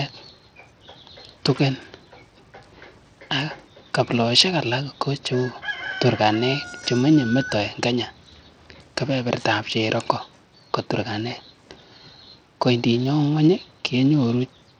tugen, ak kapiloshek alak ko cheu turkanek, chemenye me to eng Kenya keberbertab cherongo ko turkanek, ko indinyon ngweny kenyoru